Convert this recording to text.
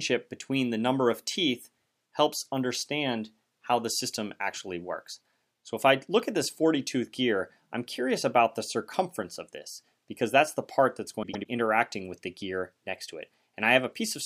between the number of teeth helps understand how the system actually works. So if I look at this 40-tooth gear, I'm curious about the circumference of this because that's the part that's going to be interacting with the gear next to it. And I have a piece of